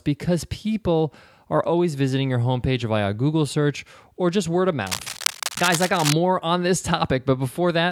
because people are always visiting your homepage via Google search or just word of mouth. Guys, I got more on this topic, but before that,